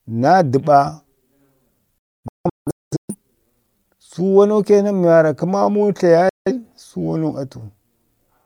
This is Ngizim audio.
naa dəɓa, naa ma gazəm u wane kenan mi waarra kə maaman tlaya su wano nən atu.